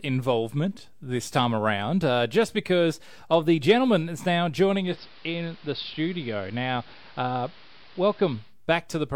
involvement this time around, uh, just because of the gentleman that's now joining us in the studio. Now, uh, welcome back to the